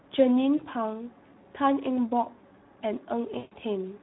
Jernnine Pang Tan Eng Bock and Ng Teng